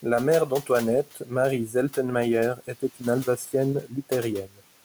La mère d'Antoinette, Marie Seltenmeyer, était une Alsacienne luthérienne.